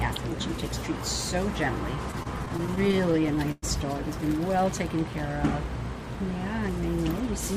ask him. She takes treats so gently. Really a nice dog. He's been well taken care of. Yeah, I mean, You see